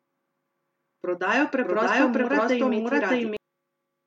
Prodajo preprosto morate imeti radi!